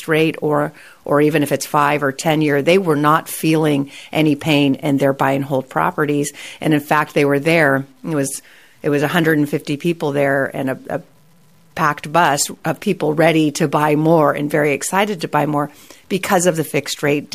rate or or even if it's 5 or 10 year they were not feeling any pain in their buy and hold properties and in fact they were there it was it was 150 people there and a, a packed bus of people ready to buy more and very excited to buy more because of the fixed rate